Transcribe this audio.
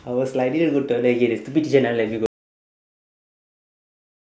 I was like I needed to go toilet again the stupid teacher never let me go